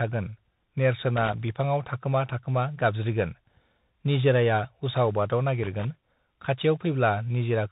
थागोन नेर्सोना बिफाङाव थाखोमा थाखोमा गाबज्रिगोन निजिराया उसाव बादाव नागिरगोन खाथियाव फैब्ला निजिराखौ